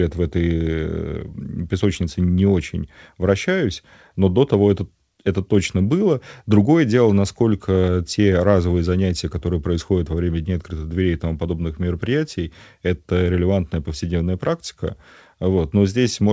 лет в этой э, песочнице не очень вращаюсь, но до того это это точно было. Другое дело, насколько те разовые занятия, которые происходят во время дней открытых дверей и тому подобных мероприятий, это релевантная повседневная практика. Вот. Но здесь, может